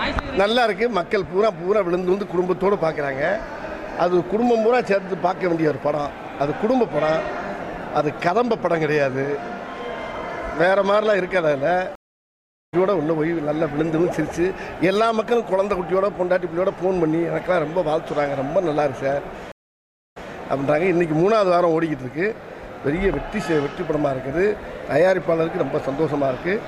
நல்லா இருக்குது மக்கள் பூரா பூரா விழுந்து வந்து குடும்பத்தோடு பார்க்குறாங்க அது குடும்பம் பூரா சேர்த்து பார்க்க வேண்டிய ஒரு படம் அது குடும்ப படம் அது கதம்ப படம் கிடையாது வேறு மாதிரிலாம் இருக்காது அதில் குட்டியோட ஒன்று போய் நல்லா விழுந்துன்னு சிரித்து எல்லா மக்களும் குழந்தை குட்டியோட பொண்டாட்டி பிள்ளையோட ஃபோன் பண்ணி எனக்கெல்லாம் ரொம்ப வாழ்த்துறாங்க ரொம்ப நல்லா இருக்கு சார் அப்படின்றாங்க இன்றைக்கி மூணாவது வாரம் ஓடிக்கிட்டு இருக்குது பெரிய வெற்றி வெற்றி படமாக இருக்குது தயாரிப்பாளருக்கு ரொம்ப சந்தோஷமாக இருக்குது